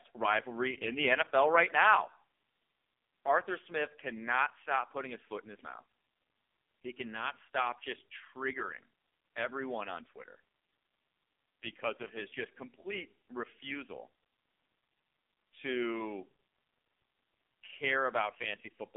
rivalry in the NFL right now. Arthur Smith cannot stop putting his foot in his mouth. He cannot stop just triggering everyone on Twitter because of his just complete refusal to care about fantasy football